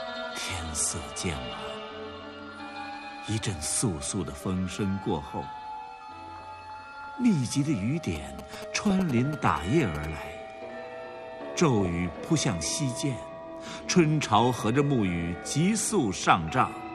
天色渐晚，一阵簌簌的风声过后，密集的雨点。穿林打叶而来，骤雨扑向西涧，春潮和着暮雨急速上涨。